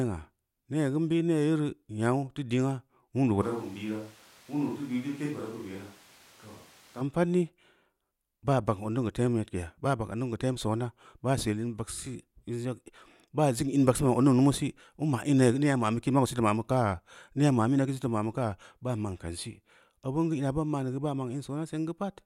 ned negu’u mbe ne’a yeru nyanyauta diŋ’a’ wundu’u da kum biro’a wundu’u tu bi du kén ko’o da ban yelo’a toh kam pəat ni’i ba mbana ot niŋ ku tem nyatkeya ba mbang ot niŋ ku tem sona ba sel ən vaksusi ən ʒak ba siŋ numu si mma ini neyo mamu kini sai to’o mamu ka’a neya mamu ina sai to’o mamu ka’a ba ma’am ikansi abən gə ba maan ni gə ba ma’a in soná sengə pa’at.